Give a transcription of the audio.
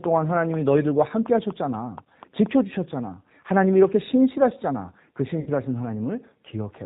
동안 하나님이 너희들과 함께 하셨잖아. 지켜주셨잖아. 하나님이 이렇게 신실하시잖아. 그 신실하신 하나님을 기억해라.